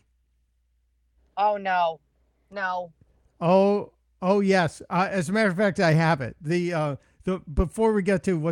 Oh no, no. Oh, Oh yes, uh, as a matter of fact, I have it. The uh, the before we get to what's